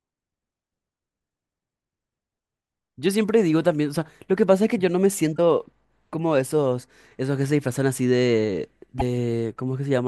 Yo siempre digo también, o sea, lo que pasa es que yo no me siento como esos, esos que se disfrazan así de, de, ¿cómo es que se llama